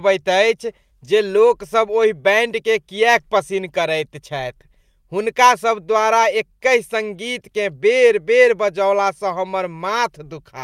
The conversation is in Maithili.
अबैत अछि जे लोकसभ ओहि बैंडकेँ किएक पसिन्न करैत छथि। हुनकासभ द्वारा एकहि सङ्गीतकेँ बेर बेर बजौलासँ हमर माथ दुखा